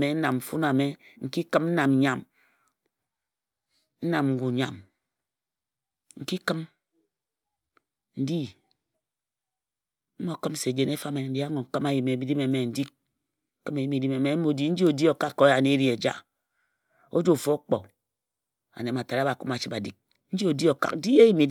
n nam nfune ame n ki kim n nam nnyam ame n nam ngu-nnyam n ki kim n di n mo kim se jen efame n ago n kima eyim-edim n dik n kim eyimedim eme nji o di o kak ka oya na e ri eja-o. Ojofu ookpo ane mma tat a bha kume a chibhe a dik.